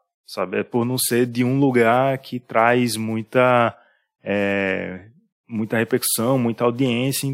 sabe? É por não ser de um lugar que traz muita, é, muita repercussão, muita audiência,